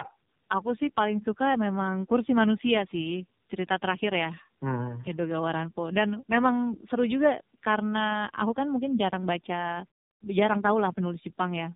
Kak? aku sih paling suka memang kursi manusia sih cerita terakhir ya hmm. Edo Gawaranpo dan memang seru juga karena aku kan mungkin jarang baca jarang tahu lah penulis Jepang ya